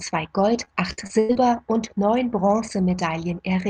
zwei Gold-, acht Silber- und neun Bronzemedaillen